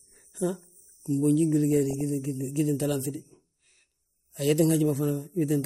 han, gimboonji gwili ge de gii tti talanɓi de. Ayeti haji ma fana wii ttin